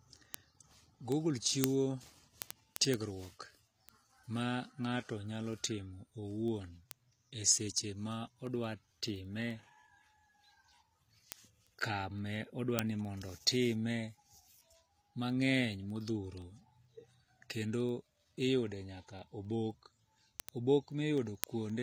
Google chiwo tiegruok ma ngáto nyalo timo owuon, e seche ma odwa time, kama odwa ni mondo otime, mangény modhuro. Kendo iyude nyaka obok. Obok ma iyude kuonde